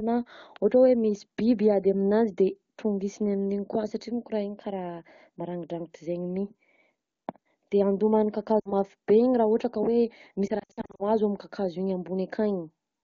na ohatra hoe misy biby hiady aminazy de trongisiny amin'iny koa satria mo ko raha igny karaha marangidrangitra zay ny mi, de andomany kakazo mafy be igny raha ohatra ka hoe misy raha tiany ho azo amin'ny kakazo igny ambony akagny.